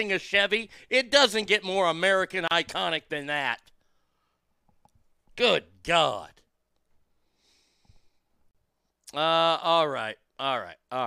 a Chevy, it doesn't get more American iconic than that. Good God. Uh, all right, all right, all